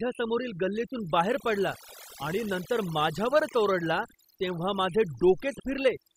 समोरील गल्लीतून बाहेर पडला आणि नंतर माझ्यावरच ओरडला तेव्हा माझे डोकेच फिरले.